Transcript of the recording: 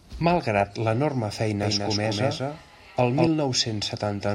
Malgrat l'enorme feina escomesa, el mil nou-cents setanta-nou